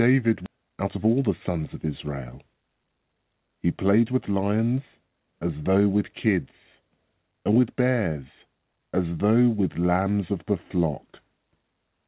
David out of all the sons of Israel. He played with lions as though with kids, and with bears as though with lambs of the flock.